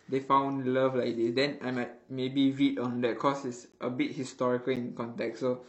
they found love like this then I might maybe read on that cause it's a bit historical in context so